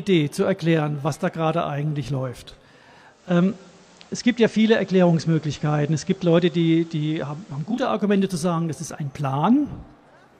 Idee zu erklären, was da gerade eigentlich läuft. Ähm, es gibt ja viele Erklärungsmöglichkeiten. Es gibt Leute, die, die haben, gute Argumente zu sagen, das ist ein Plan.